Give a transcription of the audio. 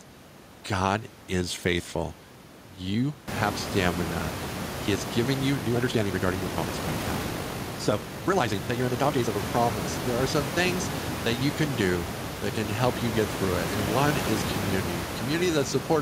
God is faithful. You have stamina. He is giving you new understanding regarding your promise right now. So, realizing that you're in the dog days of a promise, there are some things that you can do that can help you get through it. And one is community, community that's supportive,